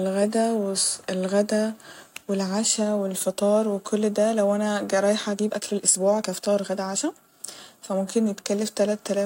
الغدا والص- الغدا والعشا والفطار وكل ده لو أنا جرايحة اجيب اكل الاسبوع كفطار غدا عشا فممكن يتكلف تلت آلاف